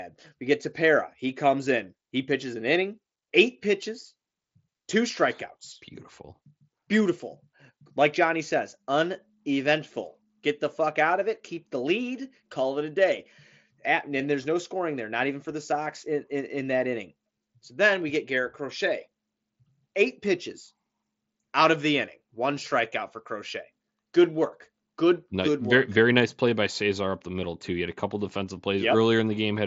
had. We get Tepera. He comes in. He pitches an inning, eight pitches, two strikeouts. Beautiful, beautiful. Like Johnny says, uneventful get the fuck out of it, keep the lead, call it a day. At, and there's no scoring there, not even for the Sox in, in, in that inning. So then we get Garrett Crochet. Eight pitches out of the inning, one strikeout for Crochet. Good work good, no, good Very, work. very nice play by Cesar up the middle too. He had a couple defensive plays yep. earlier in the game. Had